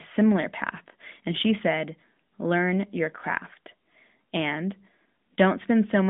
similar path, and she said, Learn your craft. And don't spend so